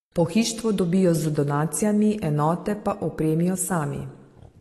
Pohištvo dobijo z donacijami, enote pa opremijo sami.